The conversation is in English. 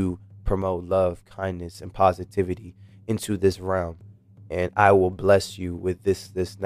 you promote love, kindness, and positivity into this realm, and I will bless you with this, this,